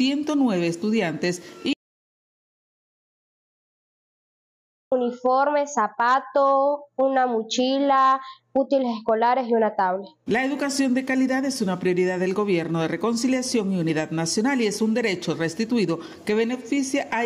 109 estudiantes, hijos uniformes, zapatos, una mochila, útiles escolares y una tablet. La educación de calidad es una prioridad del Gobierno de Reconciliación y Unidad Nacional y es un derecho restituido que beneficia a